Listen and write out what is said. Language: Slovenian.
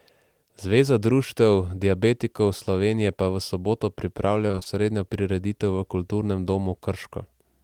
Zveza društev diabetikov Slovenije pa v soboto pripravlja osrednjo prireditev v Kulturnem domu Krško.